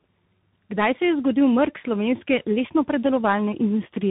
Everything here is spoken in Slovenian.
Kdaj se je zgodil mrk slovenske lesnopredelovalne industrije?